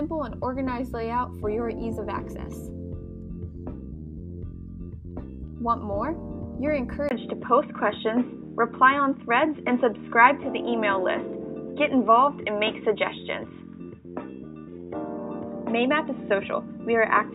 simple and organized layout for your ease of access. Want more? You're encouraged to post questions, reply on threads, and subscribe to the email list. Get involved and make suggestions. MaeMap is social. We are active